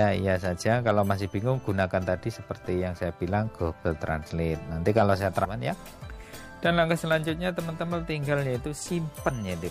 iya saja kalau masih bingung gunakan tadi seperti yang saya bilang Google Translate nanti kalau saya translate teman-teman ya dan langkah selanjutnya teman-teman tinggal yaitu simpan ya